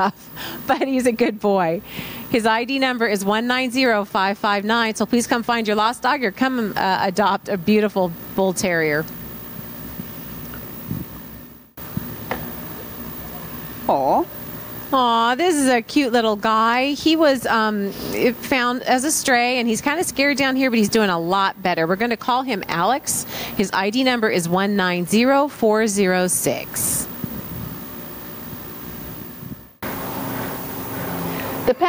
stuff. But he's a good boy. His ID number is 190559. So please come find your lost dog or come uh, adopt a beautiful bull terrier. Aw. Aw, this is a cute little guy. He was um, found as a stray, and he's kind of scared down here, but he's doing a lot better. We're going to call him Alex. His ID number is 190406. The pound